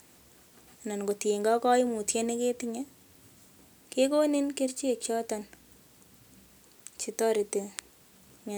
anan kotiengee ak koimutyet neketinye kekonin kerichek choton chetoreti